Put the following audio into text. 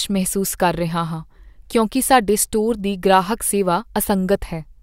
ਮਹਿਸੂਸ ਕਰ ਰਿਹਾ ਹਾਂ ਕਿਉਂਕਿ ਸਾਡੇ ਸਟੋਰ ਦੀ ਗ੍ਰਾਹਕ ਸੇਵਾ ਅਸੰਗਤ ਹੈ।